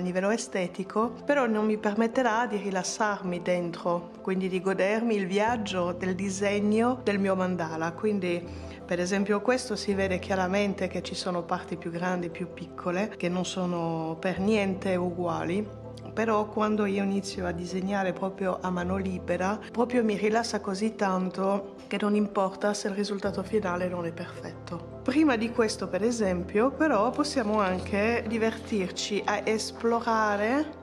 livello estetico, però non mi permetterà di rilassarmi dentro, quindi di godermi il viaggio del disegno del mio mandala. Quindi, per esempio, questo si vede chiaramente che ci sono parti più grandi, più piccole, che non sono per niente uguali però quando io inizio a disegnare proprio a mano libera, proprio mi rilassa così tanto che non importa se il risultato finale non è perfetto. Prima di questo per esempio però possiamo anche divertirci a esplorare